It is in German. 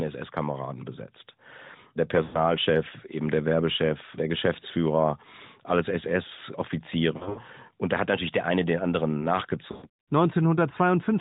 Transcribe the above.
SS-Kameraden besetzt. Der Personalchef, eben der Werbechef, der Geschäftsführer, alles SS-Offiziere. Und da hat natürlich der eine den anderen nachgezogen. 1952